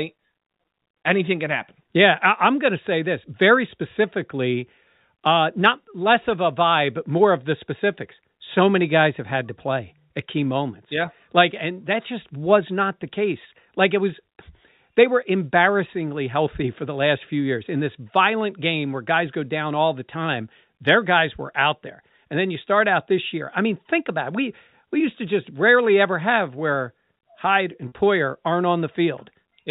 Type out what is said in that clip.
anything can happen yeah I, I'm gonna say this very specifically uh not less of a vibe more of the specifics so many guys have had to play at key moments. Yeah. Like, and that just was not the case. Like, it was, they were embarrassingly healthy for the last few years in this violent game where guys go down all the time. Their guys were out there. And then you start out this year. I mean, think about it. We, we used to just rarely ever have where Hyde and Poyer aren't on the field. Yeah.